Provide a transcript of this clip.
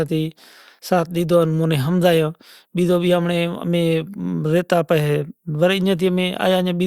نتھی ساتھ دھید ھو انی ھمجائوں بیجو بی امرے امے ریت آپے ھے وڑینجو تھی آیا امے